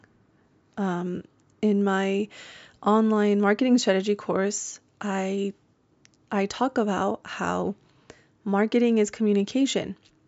Um, in my online marketing strategy course, I I talk about how marketing is communication